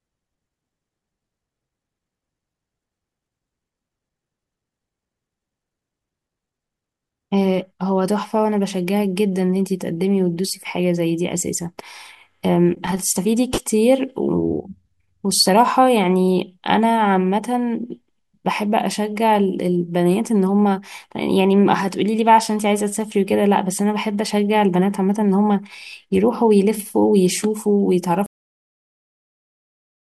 آه هو تحفة وانا بشجعك جدا ان انتي تقدمي وتدوسي في حاجة زي دي اساسا آم، هتستفيدي كتير والصراحة يعني أنا عامة بحب أشجع ال- البنات إن هما يعني هتقولي لي بقى عشان أنت عايزة تسافري وكده لأ بس أنا بحب أشجع البنات عامة إن هما يروحوا ويلفوا ويشوفوا ويتعرفوا مختلفة